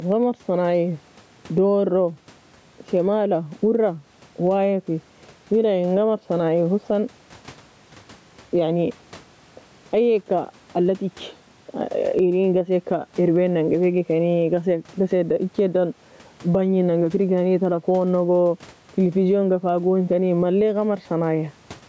قمر صناعي duru سماء la oura' wayia fee wida in قمر صناعي yani husan ayie ka ala tichi irin ghasibe ka erbaire nan ga firgikani ghasie echae edan bangue nan ga firgi kani telephone logo television ga fa gongei kani malei قمر صناعي